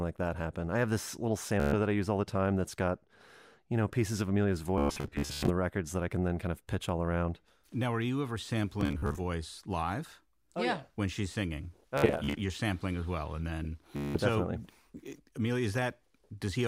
like that happen. I have this little sampler that I use all the time that's got you know, pieces of Amelia's voice or pieces from the records that I can then kind of pitch all around. Now, are you ever sampling her voice live? Oh, yeah. When she's singing. Oh yeah. You, are sampling as well, and then definitely. So, Amelia, is that does he